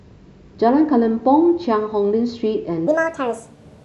Jalan Kelempong Cheang Hong Lim Street and Limau Terrace